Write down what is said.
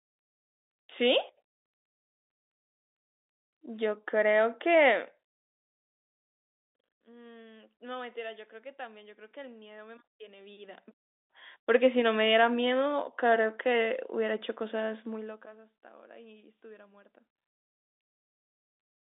¿Sí? Yo creo que... mm, no, mentira, yo creo que también, yo creo que el miedo me mantiene viva. Porque si no me diera miedo, creo que hubiera hecho cosas muy locas hasta ahora y estuviera muerta.